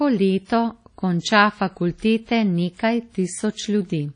leto konča fakultete nekaj tisoč ljudi.